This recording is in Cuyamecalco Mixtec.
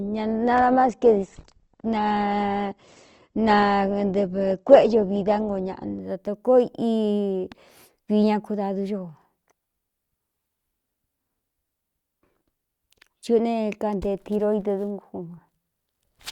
nada más kenatɨvɨꞌ kuéꞌe ño vidá ngo ñaꞌ datā kóo í vii ña kudadu ñoo ñuꞌú ne kante tiro idɨ dungú ko o